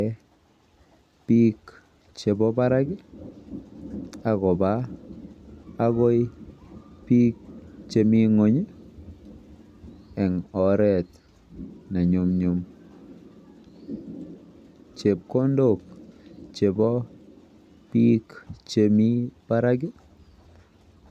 biik chebo baraak ak kobaa agoi biik chemii nweny iih en oreet nemyumnyum, chepkondook chebo biik chemii barak iih